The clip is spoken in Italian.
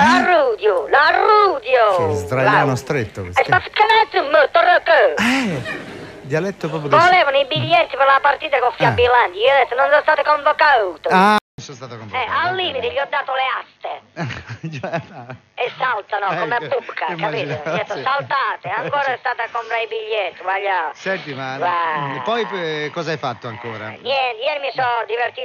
l'arrudio, eh? l'arrudio. Sì, israeliano stretto. E sto ficcando un Eh dialetto proprio che... Volevano i biglietti per la partita con Fiabilandi, ah. io adesso non sono stato convocato. Ah, non sono stato convocato. Eh, al limite gli ho dato le aste. già, ah. e saltano ecco, come bucca, capito? Cioè, sì. Saltate, eh, ancora è stata a comprare i biglietti, sbagliato. Senti, ma Va. Mm, poi eh, cosa hai fatto ancora? Ieri, ieri mi sono divertito